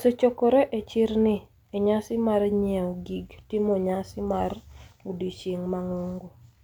osechokore e chirni e nyasi mar nyieo gig timo nyasi mar odiochieng' mang'ongo,